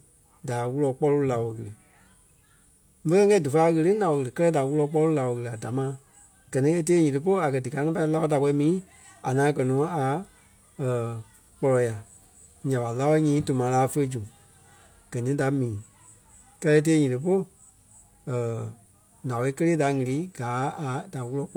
da wúlɔ kpɔlu láo ɣili. Fe lɛ́ ŋ́gɛi dífa ɣeleŋ láo ɣili kɛ́lɛ da wúlɔ kpɔlu láo ɣili a damaa. Gɛ ni e tee nyiti polu a kɛ̀ díkaa nɔ pai láo da kpɛni mii, a ŋaŋ kɛ́ nɔ a kpɔlɔ-ya. Nya ɓa láo nyii tuma laa fé zu gɛ ni da mii. Kɛ́lɛ e tee nyiti polu ǹao kélee da ɣili gáa a da wúlɔ